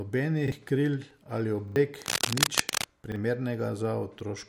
Nobenih kril ali oblek, nič primernega za otoško